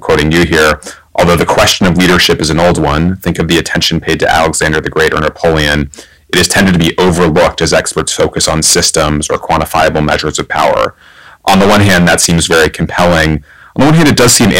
quoting you here. Although the question of leadership is an old one, think of the attention paid to Alexander the Great or Napoleon. It is tended to be overlooked as experts focus on systems or quantifiable measures of power. On the one hand, that seems very compelling. On the one hand, it does seem